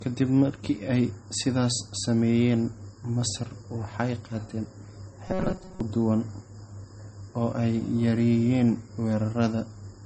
Ka dib markii ay sidaas sameeyeen, Masar waxay qaateen xeelad ka duwan oo ay yareeyeen weerarrada,